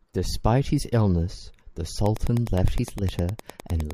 Despite his illness, the Sultan left his litter and